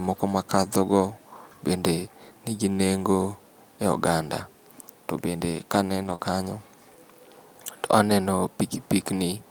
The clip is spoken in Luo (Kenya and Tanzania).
makadhogo bende nigi nengo eoganda. To bende kaneno kanyo to aneno piki pikni